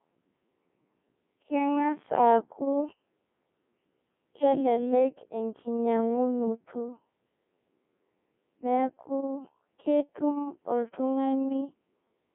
kengasa aaku kelelek enkinyangunoto neaku ketum oltungani